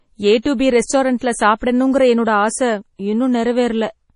A to B ரெஸ்டாரண்ட்ல சாப்பிடணும்கற என்னோட ஆச இன்னும்நெறவேறல.